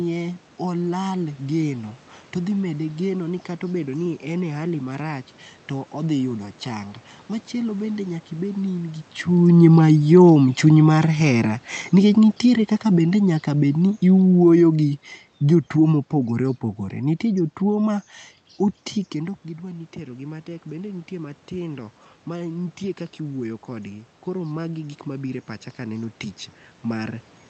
olal geno, to odhi mede geno ni obedo ni kata en e hali marach, to odhi yudo chang. Machielo bende nyaka ibed ni in gi chuny mayom, chuny mar hera, nikech nitiere kaka bende onego bed ni iwuoyo gi jotwoo ma opogore opogore. Nitie jotwoo ma oti kendo okgidwar ni iterogi matek, bende nitie matindo man nitie kaka iwuoyo kodgi. Koro magi gik mabiro e pacha ka aneno tich mar